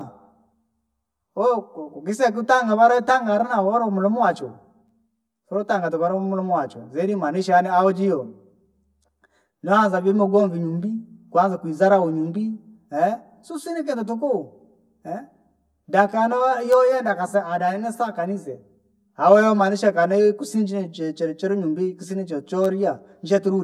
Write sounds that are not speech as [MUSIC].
wokokoo kiseyaa kutanga varee tanga arina wo mulume waachu. Zeri imanisha yaani ujio, naanza vimogonge inyumbi, kwanza kuizarau nyumbi, [HESITATION] si usinaa ikina tuku, [HESITATION] dakana ue- iyoe yenda akasa adayenesaka nise, au yomanisha kani kusinjinji chere nyumbii kusina chee chooriya je turiya